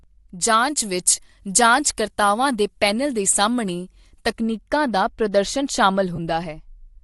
ਜਾਂਚ ਵਿੱਚ ਜਾਂਚਕਰਤਾਵਾਂ ਦੇ ਪੈਨਲ ਦੇ ਸਾਹਮਣੇ ਤਕਨੀਕਾਂ ਦਾ ਪ੍ਰਦਰਸ਼ਨ ਸ਼ਾਮਲ ਹੁੰਦਾ ਹੈ।